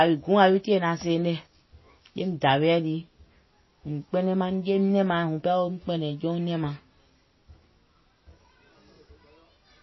dàwì guùŋ yàwi tìyèe naŋ seenè, jeim dàwiɛ̀ lii, mìŋ kpɛnɛŋ maŋ jeim nɛ̀ŋ maŋ wuŋ pɛɛ wo kpɛ̀nɛ̀ŋ maŋ jouŋ nɛ̀ŋ maŋ.